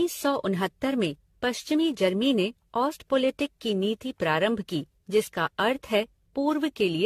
सौ उनहत्तर में पश्चिमी जर्मनी ने ओस्टथपोलिटिक की नीति प्रारंभ की जिसका अर्थ है पूर्व के लिए